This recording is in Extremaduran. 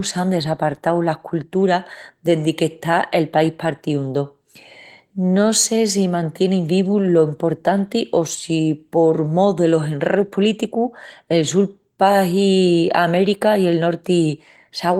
s'án desapartau las colturas dendi qu'está el país partíu en dos. No sé si mantienin vivu lo emportanti o si por mó delos enreus políticus, el sul pahi América i el norti s'á